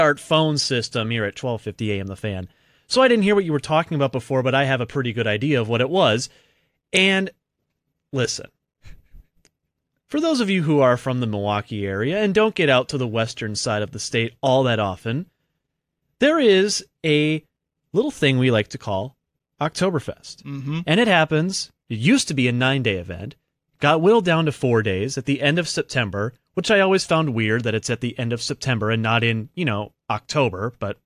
art phone system here at 1250 AM The Fan. So I didn't hear what you were talking about before, but I have a pretty good idea of what it was. And listen, for those of you who are from the Milwaukee area and don't get out to the western side of the state all that often, there is a little thing we like to call Oktoberfest. Mm-hmm. And it happens, it used to be a nine day event got whittled down to four days at the end of September, which I always found weird that it's at the end of September and not in, you know, October, but